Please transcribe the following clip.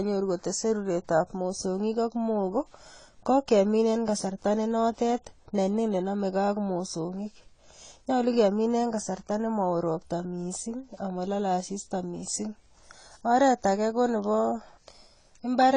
koteseu ruretab minutik moso g'ik ak mwogo ko kemin eng kasarta ne notet, ne nin nenamegei ak mosong'ik. Nyolu kemin eng kasarta ne mao ropta mising ama lalei asista mising. Oret age ko nebo imbaret